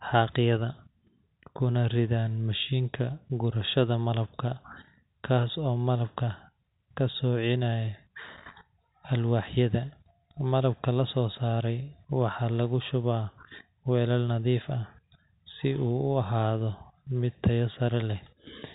xaaqyada, kuna ridaan mashiinka gurashada malabka, kaas oo malabka ka soocinaya alwaaxyada. Malabka la soo saaray waxaa lagu shubaa weelal nadiif ah si uu u ahaado mid tayo sare leh,